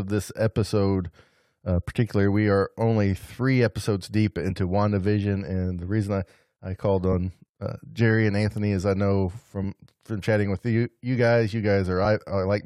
of this episode, uh, particularly, we are only three episodes deep into WandaVision. And the reason I, I called on uh, Jerry and Anthony is I know from from chatting with you you guys, you guys are, eye, are like